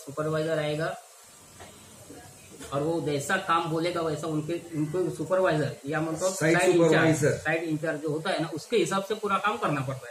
supervisor आएगा और वो जैसा काम बोलेगा वैसा उनके उनको सुपरवाइजर या मतलब साइट सुपरवाइजर साइट इंचार्ज जो होता है ना उसके हिसाब से पूरा काम करना पड़ता